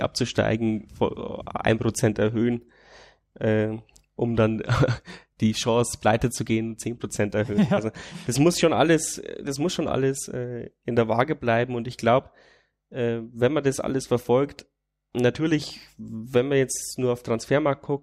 abzusteigen, äh, ein Prozent erhöhen, äh, um dann die Chance, pleite zu gehen, zehn Prozent erhöht. Ja. Also das muss schon alles, das muss schon alles äh, in der Waage bleiben. Und ich glaube, äh, wenn man das alles verfolgt, natürlich, wenn man jetzt nur auf Transfermarkt guckt